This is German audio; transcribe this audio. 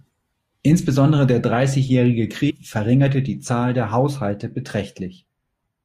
Insbesondere der Dreißigjährige Krieg verringerte die Zahl der Haushalte beträchtlich.